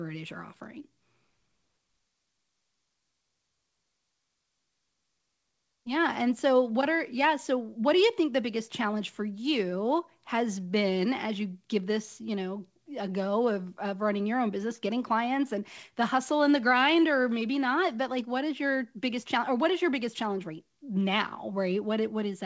it is you're offering. Yeah. And so what are, yeah, so what do you think the biggest challenge for you has been as you give this, you know, a go of of running your own business, getting clients and the hustle and the grind, or maybe not, but like what is your biggest challenge or what is your biggest challenge right now, right? What it what is